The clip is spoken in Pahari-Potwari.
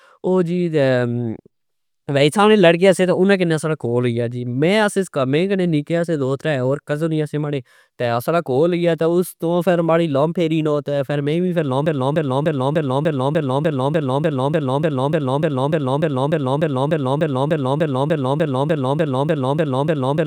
او جی تہ سامنے لڑکے سے انا نال ساڑا کول ہوئی گیا .جی میں آسسکامیں آ سا, تہ نکے آ سے دو ترہ ,ہور کزن وی آ سے ,ساڑے اس فر ماری لام پھری میں وی فر لام